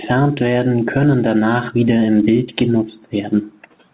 entfernt werden, können danach wieder im Bild genutzt werden.